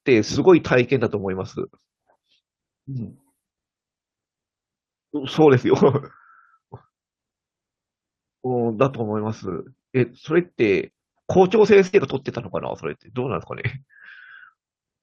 てすごい体験だと思います。うん。うんそうですよ。うん、だと思います。え、それって、校長先生が取ってたのかなそれって。どうなんですかね。